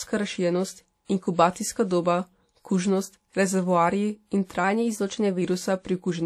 razširjenost, inkubacijska doba, kužnost, rezervoarji in trajanje izločanje virusa pri okuženih